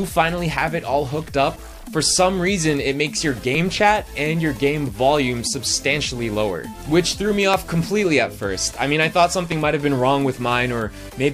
finally have it all hooked up, for some reason, it makes your game chat and your game volume substantially lower, which threw me off completely at first. I mean, I thought something might have been wrong with mine, or maybe